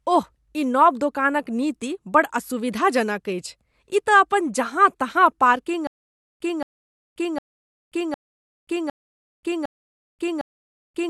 ओह! ई नव दोकान नीति बड्ड असुविधाजनक अछि। ई तँ अपन जहाँ तहाँ पार्किंग